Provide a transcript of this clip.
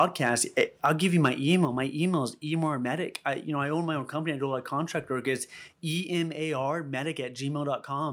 podcast, it, eh, I'll give you my email. My email is emar medic. I, you know, I own my own company. I do a lot of contract work. It's emar medic at gmail.com.